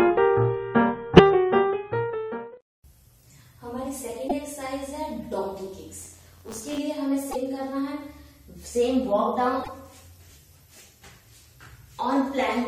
हमारी second exercise है donkey kicks उसके लिए हमें सेम करना है same walk down on Planck